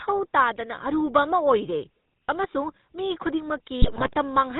ꯃꯊꯧ ꯇꯥꯗꯅ ꯑꯔꯨꯕ ꯑꯃ ꯑꯣꯏꯔꯦ ꯑꯃꯁꯨꯡ ꯃꯤ ꯈꯨꯗꯤꯡꯃꯛꯀꯤ ꯃꯇꯝ ꯃꯥꯡꯍꯟꯕ